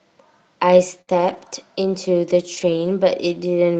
I stepped into the train but IT didn't